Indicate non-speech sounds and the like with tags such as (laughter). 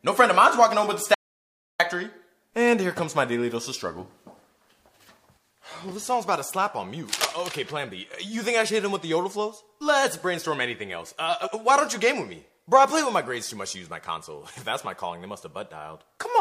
No friend of mine's walking home with a statue satisfactory. And here comes my daily dose of struggle. Well, oh, this song's about to slap on mute. Uh, okay, plan B. you think I should hit him with the yodel flows? Let's brainstorm anything else. Uh, uh, why don't you game with me? Bro, I play with my grades too much to use my console. (laughs) If that's my calling, they must have butt dialed. Come